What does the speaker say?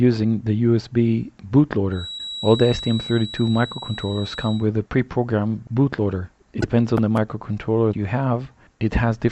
using the USB bootloader. All the STM32 microcontrollers come with a pre-programmed bootloader. It depends on the microcontroller you have. It has